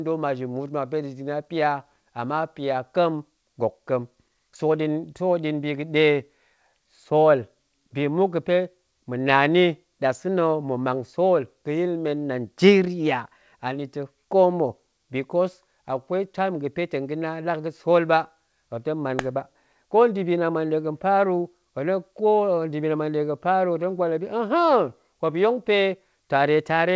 ma ji muut ma pe tong ji na pya, ama pya kem gok kem, so ɗin so nɗa̱a̱n bi ga̱ɗe, sool bi muk ga̱pe ma̱na ni nḏasa̱na ho, ma̱ mang sool ga̱yil men nanjeriya anita ko mma, because akwei time ga̱pe ta̱ ga̱na la ga̱ ga̱sool ba, muop tong man ga̱ba ko nda̱bi la muan dega̱ paru ko nda̱bi lamua dega paru, muop tong kwal muop yi a̱nn, muop yong pe tare tare